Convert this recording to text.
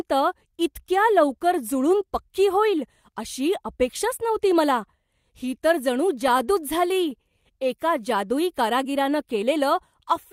इतक्या लवकर जुळून पक्की होईल अशी अपेक्षाच नव्हती मला ही तर जणू जादूच झाली! एका जादूई कारागीरानं केलेलं